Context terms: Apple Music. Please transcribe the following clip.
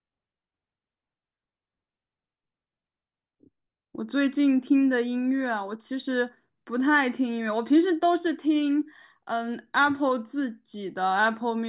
我最近听的音乐啊，我其实不太听音乐，我平时都是听嗯 Apple 自己的 Apple